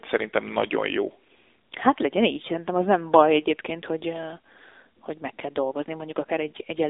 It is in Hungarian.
szerintem nagyon jó. Hát legyen így, szerintem az nem baj egyébként, hogy hogy meg kell dolgozni, mondjuk akár egy, egy